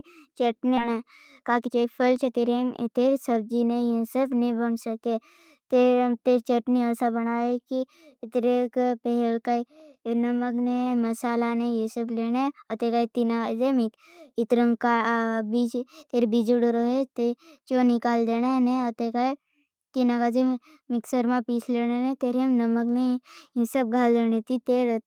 चटनी बनाई। काकि चो एक फ़ल है। तेरें तेर सबजी ने यह सब नहीं बन सके। तेरें तेर चटनी असा बनाई की तेर एक पहल काई नमग ने मसाला ने यह सब लेनाई। अतरे गाए तीना गाए जैंग इतरं का बीज़ रोहे तेर चो निकाल देनाई। अतरे गाए तीना गाए जैंग मिक्सर मां पीछ लेनाई। तेरें नमग ने यह सब गाल देनाई। तेर